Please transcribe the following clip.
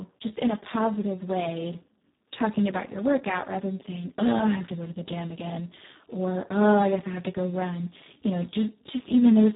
just in a positive way talking about your workout rather than saying, "Oh, I have to go to the gym again," or "Oh, I guess I have to go run." You know, just just even those